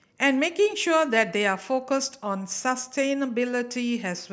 and making sure that they are focused on sustainability as